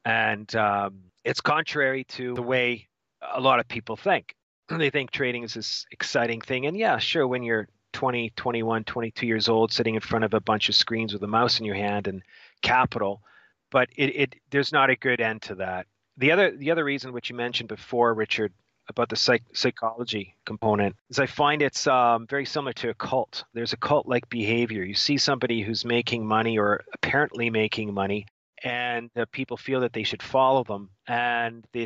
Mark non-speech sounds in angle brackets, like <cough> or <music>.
And um, it's contrary to the way a lot of people think. <clears throat> they think trading is this exciting thing. And yeah, sure, when you're 20, 21, 22 years old, sitting in front of a bunch of screens with a mouse in your hand and capital, but it, it there's not a good end to that. The other the other reason which you mentioned before, Richard, about the psych- psychology component is I find it's um, very similar to a cult. There's a cult like behavior. You see somebody who's making money or apparently making money, and uh, people feel that they should follow them. And the